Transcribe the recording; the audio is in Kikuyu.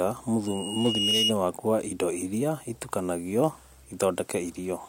mũthimĩre-inĩ waku wa indo iria itukanagio ithondeke irio.